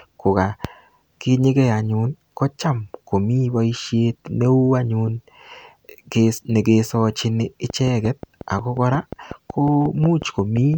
kokakinyigei anyun, kocham komii boisiet neuu anyun, ke-nekesachin icheket. Ako kora, komuch komii